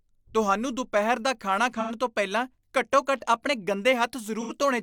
ਤੁਹਾਨੂੰ ਦੁਪਹਿਰ ਦਾ ਖਾਣਾ ਤੋਂ ਪਹਿਲਾਂ ਘੱਟੋ ਘੱਟ ਆਪਣੇ ਗੰਦੇ ਹੱਥ ਜ਼ਰੂਰ ਧੋਣੇ